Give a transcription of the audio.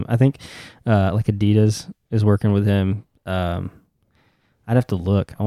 him. I think uh, like Adidas is working with him. Um, I'd have to look. I